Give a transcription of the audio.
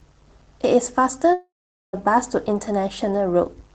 IT IS faster Bus to International Road